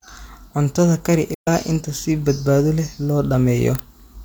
Cuntada kari ilaa inta si badbaado leh loo dhammeeyo.